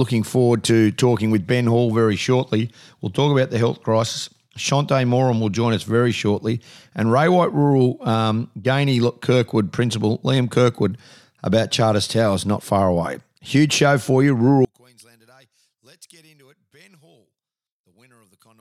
looking forward to talking with Ben Hall very shortly. We'll talk about the health crisis. Shante Moran will join us very shortly, and Ray White Rural um, Gainey Kirkwood Principal Liam Kirkwood about Charters Towers not far away. Huge show for you, rural Queensland today. Let's get into it. Ben Hall, the winner of the Condamine